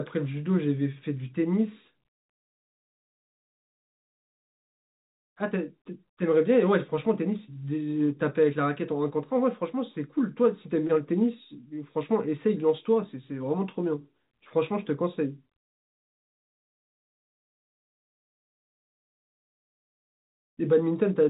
après le judo, j'avais fait du tennis. Ah, t'a- t'a- t'aimerais bien? Et Ouais, franchement, tennis, c'est des- taper avec la raquette en un contre un. Ouais, franchement, c'est cool. Toi, si t'aimes bien le tennis, franchement, essaye, lance-toi. C'est c'est vraiment trop bien. Franchement, je te conseille. Et badminton, t'a-